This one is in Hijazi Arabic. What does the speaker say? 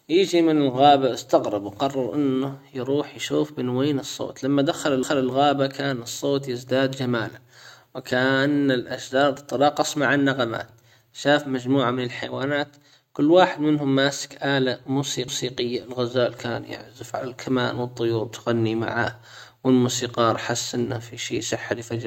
يجي من الغابة استغرب وقرر انه يروح يشوف من وين الصوت لما دخل الغابة كان الصوت يزداد جمالًا وكأن الاشجار تتراقص مع النغمات شاف مجموعة من الحيوانات كل واحد منهم ماسك آلة موسيقي الغزال كان يعزف على الكمان والطيور تغني معاه والموسيقار حس انه في شي سحري